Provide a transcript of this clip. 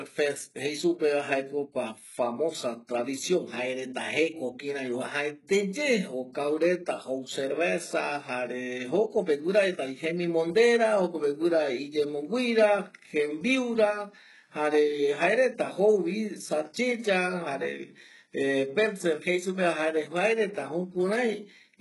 fest jei supe jae jokua famosa tradición jaereta jeko kirei uajaete ye okau reta jou cerveza jare jokpe vi gura reta jemimonde ra jare jokpe gura vi iyemongüira jembiu ra jare jaereta jou vi salchicha jare predzel jei reta supe va jaereta jukurei